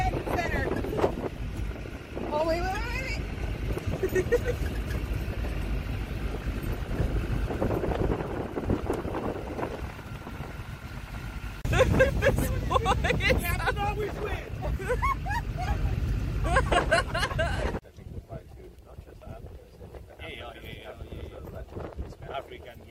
with this